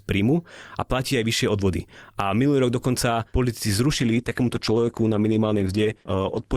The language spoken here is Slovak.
príjmu a platí aj vyššie odvody. A minulý rok dokonca politici zrušili takémuto človeku na minimálnej mzde e,